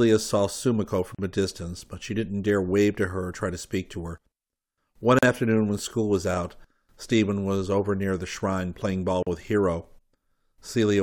saw Sumiko from a distance, but she didn't dare wave to her or try to speak to her. One afternoon when school was out, Stephen was over near the shrine playing ball with Hiro, Celia